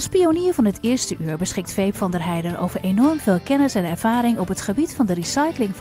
pionier van het eerste uur beschikt Veep van der Heijden over enorm veel kennis en ervaring op het gebied van de recycling